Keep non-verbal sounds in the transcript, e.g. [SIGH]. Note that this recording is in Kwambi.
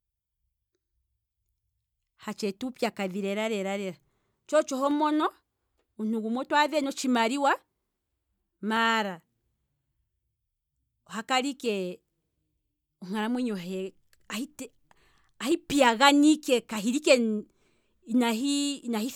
hatshi eta uupyakadhi lela lela, tsho otsho homono, omuntu gumwe otwaadha ena otshimaliwa maala, maala oha kala ike, onkalamwenyo he ahi piya gana ike kahili ike [HESITATION] inahi